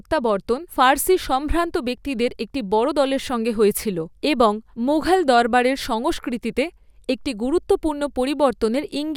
প্রত্যাবর্তন ফার্সি সম্ভ্রান্ত ব্যক্তিদের একটি বড় দলের সঙ্গে হয়েছিল এবং মুঘল দরবারের সংস্কৃতিতে একটি গুরুত্বপূর্ণ পরিবর্তনের ইঙ্গিত